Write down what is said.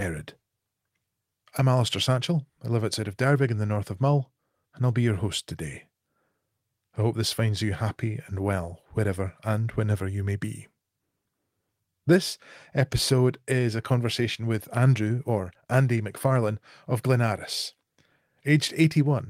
Erraid. I'm Alistair Satchel. I live outside of Dervaig in the north of Mull, and I'll be your host today. I hope this finds you happy and well wherever and whenever you may be. This episode is a conversation with Andrew, or Andy Macfarlane, of Glen Aros. Aged 81,